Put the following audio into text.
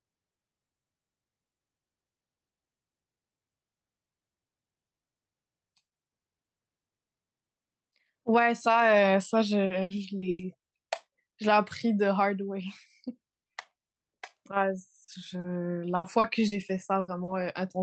Ouais, ça, euh, ça, je, je l'ai, je l'ai appris de hard way. Ouais, je- la fois que j'ai fait ça vraiment euh,